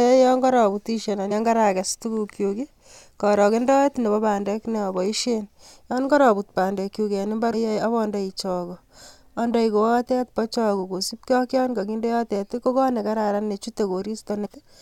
neayoe yon karaputisie anan yon karages tugukyuk ii, korogendoet nebo bandek ne aboisien. Yon karaput bandekyuk en imbar ayoe ubaendi chago. Andai koatet bo chago kosipke ak yon kaginde yotet ii ko kot ne kararan ne chute koristo ne ii